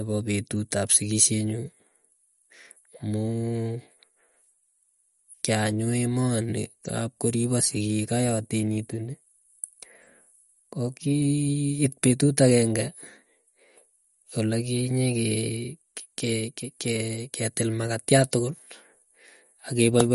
nepo petut ab sigisyee nyuu amuu kianyoo emoni tapkoripo sigiik akoi atenitu nii. Koki itpetut akeng'e olekinyeketil makatiat tukul akepaipachi